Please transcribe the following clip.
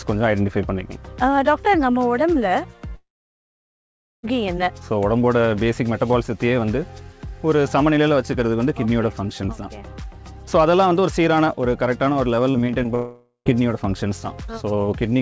கொஞ்சம் ஐடென்டிஃபை பண்ணிக்கணும் டாக்டர் நம்ம உடம்புல பங்கு என்ன ஸோ உடம்போட பேசிக் மெட்டபாலிசத்தையே வந்து ஒரு சமநிலையில் வச்சுக்கிறது வந்து கிட்னியோட ஃபங்க்ஷன்ஸ் தான் ஸோ அதெல்லாம் வந்து ஒரு சீரான ஒரு கரெக்டான ஒரு லெவலில் மெயின்டைன் கிட்னியோட ஃபங்க்ஷன்ஸ் தான் ஸோ கிட்னிக்கு